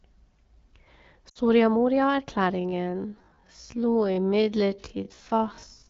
Soria Moria-erklæringen slo imidlertid fast